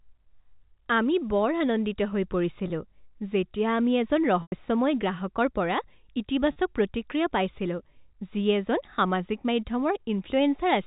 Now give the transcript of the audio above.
আমি বৰ আনন্দিত হৈ পৰিছিলো যেতিয়া আমি এজন ৰহস্যময় গ্ৰাহকৰ পৰা ইতিবাচক প্ৰতিক্ৰিয়া পাইছিলো যি এজন সামাজিক মাধ্যমৰ ইনফ্লুয়েঞ্চাৰ